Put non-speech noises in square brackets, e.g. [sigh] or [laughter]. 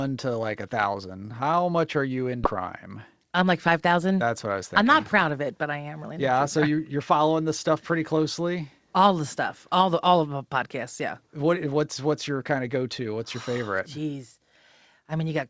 to like a thousand, how much are you into crime? I'm like 5,000. That's what I was thinking. I'm not proud of it, but I am really. Yeah. So you, you're following this stuff pretty closely? All the stuff, all the all of the podcasts, yeah. What what's what's your kind of go to? What's your [sighs] favorite? Jeez, I mean, you got